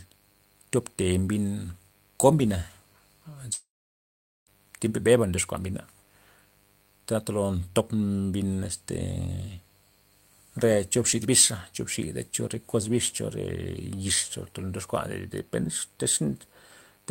tyopte mbin ko' mbina', tiemp be be'ba ndoxkua mbina, tata ndolo ntop mbina este re chobxi bixa chobxi chore koz bix chore yixa ndore ndyox kua depedn che- che